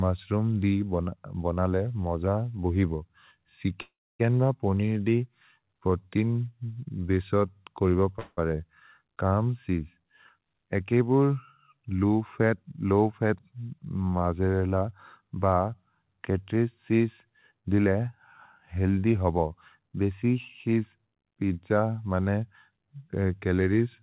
मुश्रूम् दि बनले मज बोहिबो। छ्हिच्केन् ब पने दि प्रोतेइन् बेसत् कोरिबो परे। छल्म् छीसे, एके बुर् लोव् फत् मोज्जरेल्ल ब चत्फिश् छीसे दिले हेल्दि होबो। भेसि हिस् पिज्ज बन चलोरिएस्